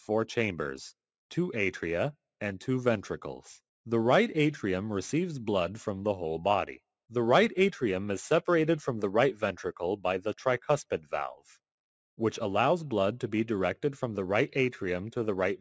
four chambers, two atria and two ventricles. The right atrium receives blood from the whole body. The right atrium is separated from the right ventricle by the tricuspid valve, which allows blood to be directed from the right atrium to the right